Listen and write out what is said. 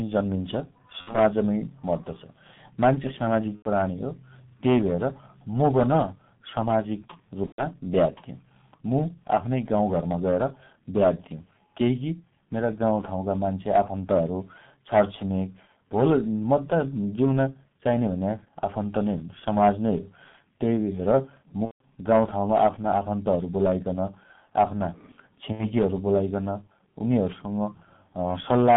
जन्मिन्छ, समाजमी मद्दो छ । मान्छे सामाजिक प्राणी हो । तेइ भएर मु पन समाजिक ब्या अद्दे हुँ । मु आफ्नै गाउँघरमा गएर ब्या अद्दे हुँ । केइकी मेरा गाउँठाउँका मान्छे, आफन्तहरु छरछिमेक भोल मद्दा जिउना चाहिने भन्या आफन्त नै हुन् । समाज नै हो । तेइ भएर गाउँठाउँमा आफ्ना आफन्तहरु बोलाइकन आफ्ना छिमेकीहरु बोलाइकन उनीहरुसँग अँ सल्लाह